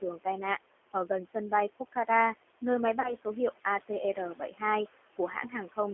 trường tai nạn ở gần sân bay Pokhara, nơi máy bay số hiệu ATR-72 của hãng hàng không